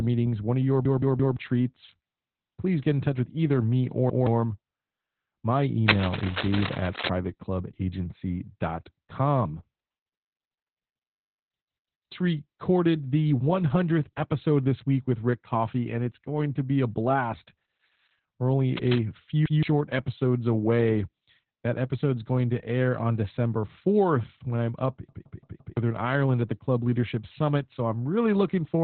meetings, one of your board retreats, please get in touch with either me or Norm. My email is gabe at privateclubagency.com. Just recorded the 100th episode this week with Rick Coffee, and it's going to be a blast. We're only a few short episodes away that episode's going to air on December 4th when I'm up in Northern Ireland at the Club Leadership Summit. So I'm really looking forward